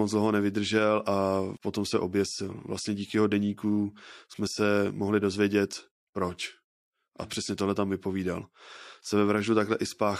moc dlouho nevydržel a potom se oběsil. Vlastně díky jeho deníku jsme se mohli dozvědět, proč. A přesně tohle tam vypovídal. Sebevraždu takhle i